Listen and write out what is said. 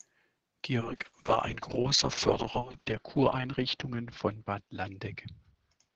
Georg war ein großer Förderer der Kureinrichtungen von Bad Landeck.